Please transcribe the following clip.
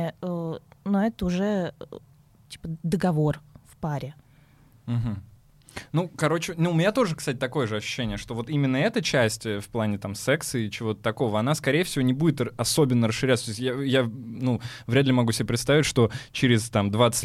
э, но это уже э, типа договор в паре. Угу. Ну, короче, ну, у меня тоже, кстати, такое же ощущение, что вот именно эта часть э, в плане там секса и чего-то такого, она, скорее всего, не будет особенно расширяться. То есть я, я, ну, вряд ли могу себе представить, что через там 20